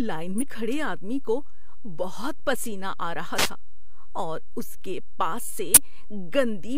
line میں کھڑے آدمی کو بہت پسینہ آ رہا تھا اور اس کے پاس سے گندی